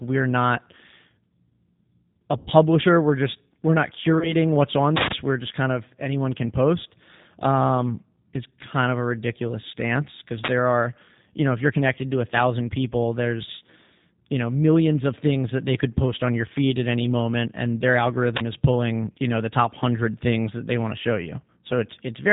we're not a publisher, we're just we're not curating what's on this. We're just kind of anyone can post. Um, is kind of a ridiculous stance because there are, you know, if you're connected to a thousand people, there's you know millions of things that they could post on your feed at any moment and their algorithm is pulling you know the top 100 things that they want to show you so it's it's very